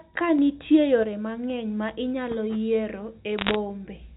ka nitie yore mang’eny ma inyalo yiero e bombe,